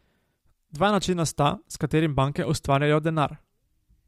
Dva načina sta, s katerim banke ustvarjajo denar.